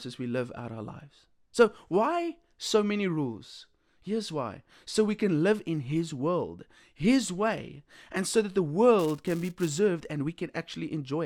as we live out our lives? So why so many rules? Here's why. So we can live in His world, His way, and so that the world can be preserved and we can actually enjoy